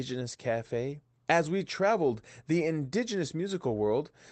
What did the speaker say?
Indigenous Cafe as we traveled the Indigenous musical world